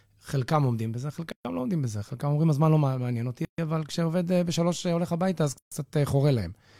חלקם עומדים בזה, חלקם לא עומדים בזה, חלקם אומרים, הזמן לא מעניין אותי, אבל כשעובד אה, בשלוש הולך הביתה, אז קצת חורה להם.